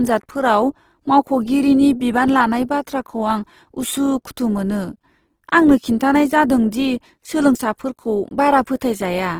आन्जादफोराव मावख'गिरिनि बिबान लानाय बाथ्राखौ आं उसुखुथु मोनो। आंनो खिन्थानाय जादों दि सोलोंसाफोरखौ बारा फोथायजाया!